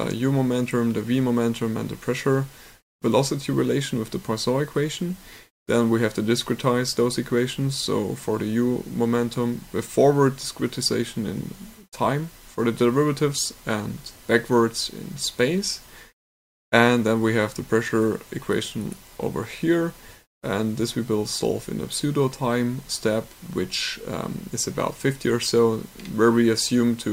u momentum, the v momentum, and the pressure velocity relation with the Poisson equation. Then we have to discretize those equations, so for the u momentum, the forward discretization in time, for the derivatives and backwards in space. And then we have the pressure equation over here. And this we will solve in a pseudo time step, which um, is about 50 or so, where we assume